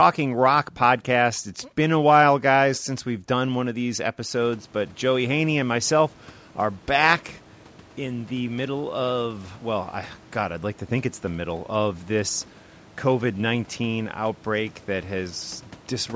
Talking Rock podcast. It's been a while, guys, since we've done one of these episodes, but Joey Haney and myself are back in the middle of, well, I, God, I'd like to think it's the middle of this COVID 19 outbreak that has